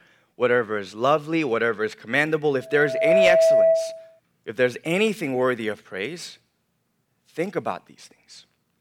whatever is lovely, whatever is commendable, if there is any excellence, if there's anything worthy of praise, think about these things.